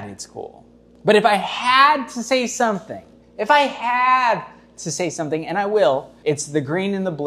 it's cool. But if I had to say something, if I had to say something, and I will, it's the green and the